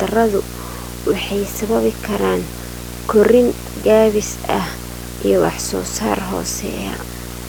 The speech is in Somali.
waxay sababi karaan korriin gaabis ah iyo wax-soo-saar hooseeya.